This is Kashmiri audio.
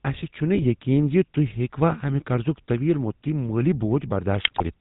اسہ چھنہٕ یقین ز تہۍ ہیٚکوا امہ قرضک طویل مدتی مٲلی بوجھ برداشت کٔرتھ۔